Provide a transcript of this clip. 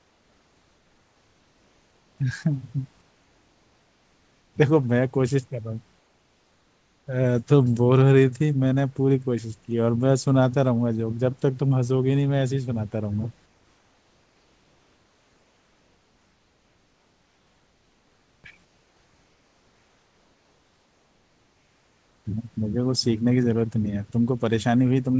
देखो मैं कोशिश कर रहा हूँ अ, तुम बोर हो रही थी मैंने पूरी कोशिश की और मैं सुनाता रहूंगा जोक जब तक तुम हंसोगे नहीं मैं ऐसे ही सुनाता रहूंगा मुझे कुछ सीखने की जरूरत नहीं है तुमको परेशानी हुई तुमने